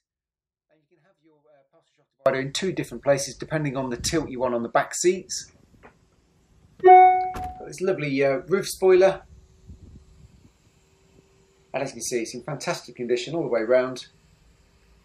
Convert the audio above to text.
divider in two different places depending on the tilt you want on the back seats. Got this lovely uh, roof spoiler and as you can see it's in fantastic condition all the way round.